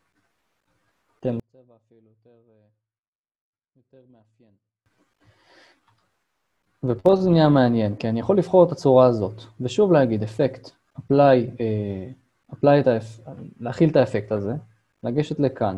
כן, לו צבע אפילו יותר, יותר מאפיין. ופה זה נהיה מעניין, כי אני יכול לבחור את הצורה הזאת, ושוב להגיד אפקט, apply את האפ... להכיל את האפקט הזה, לגשת לכאן,